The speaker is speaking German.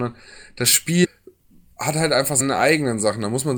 sondern das Spiel hat halt einfach seine eigenen Sachen. Da muss man